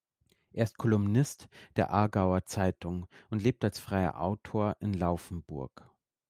Er ist Kolumnist der "Aargauer Zeitung" und lebt als freier Autor in Laufenburg.